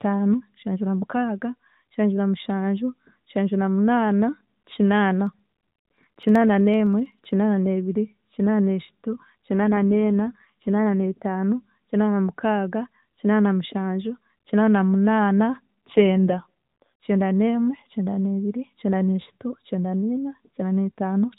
Nshanjunamukaaga, Nshanjunamushanju, Nshanjunamunaana, Kinaana, Kinaananemwe, Kinaananeebire, Kinaananeeshatu, Kinaananeena, Kinaananeetaano, Kinaananamukaaga, Kinaananamushanju, Kinaananamunaana, Kyenda, Kyendanemwe, Kyendaneebiri, Kyendaneeshatu, Kyendaneena, Kyandaneetaano,